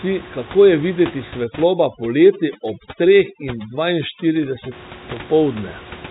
si, kako je videti svetloba poleti ob treh in dvainštirideset popoldne.